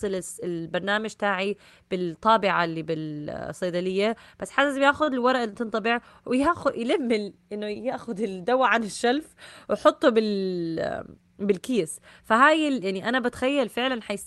البرنامج تاعي بالطابعه اللي بالصيدليه بس حاسس بياخذ الورقه اللي تنطبع وياخذ يلم انه ياخذ الدواء عن الشلف ويحطه بال بالكيس فهاي يعني انا بتخيل فعلا حيصير